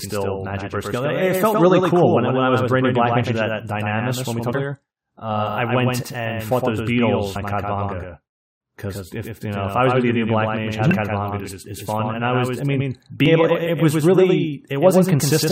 can still magic burst skill. It felt really cool when I, when I was a brand new black mage that Dynamis when we talked earlier. Uh, I went and fought those beetles my Khatvanga, because if you know if I was going to be the new black mage, mm-hmm. having mm-hmm. is is fun. And I was, I mean, being able it, it was really it wasn't consistent